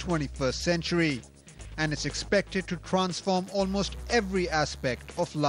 21st century and it's expected to transform almost every aspect of